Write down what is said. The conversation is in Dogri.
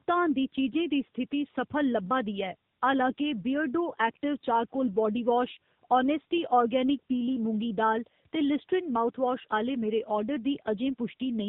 भुगतान दी चीजें दी स्थिति सफल लब्भा दी ऐ, हालां के Beardo active charcoal body wash, honesty organic पीली मुंगी दाल ते लिस्ट्रीन माउथवाश आह्‌‌‌ले मेरे आर्डर दी अजें पुश्टि नेईं